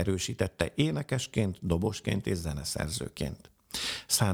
erősítette énekesként, dobosként és zeneszerzőként. Szánti